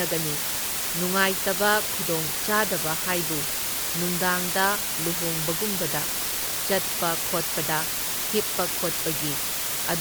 ꯍꯣꯠꯅꯒꯅꯤ, ꯅꯨꯡꯉꯥꯏꯇꯕ ꯈꯨꯗꯣꯡꯆꯥꯗꯕ ꯍꯥꯏꯕꯨ ꯅꯨꯡꯗꯥꯡꯗ ꯂꯨꯍꯣꯡꯕꯒꯨꯝꯕꯗ ꯆꯠꯄ ꯈꯣꯠꯄꯗ, ꯍꯤꯞꯄ ꯈꯣꯠꯄꯒꯤ